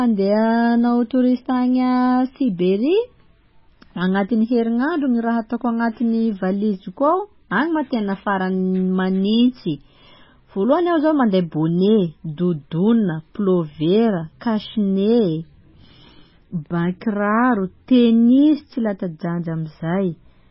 handeha hanao touriste agny à Siberia, agnatin'ny herignandro gny raha ataoko agnaty valiziko ao, agny moa tena faran'ny manitsy, vôlohany aho zao manday bonnet, doudoune, pilôvera, cache-nez, ban-kiraro, tennis tsy latsa-danja amizay.